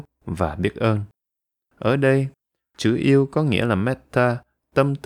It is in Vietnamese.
và biết ơn ở đây chữ yêu có nghĩa là metta tâm